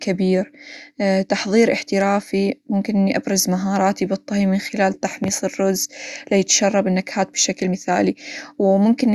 كبير تحظير إحترافي ممكن إني أبرز مهاراتي بالطهي من خلال التحميص الرز ليتشرب النكهات بشكل مثالي، وممكن إني